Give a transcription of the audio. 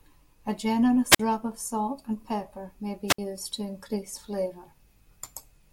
A generous rub of salt and pepper may be used to increase flavor.